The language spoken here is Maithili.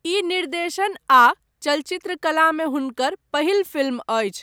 ई निर्देशन आ चलचित्रकला मे हुनकर पहिल फिल्म अछि।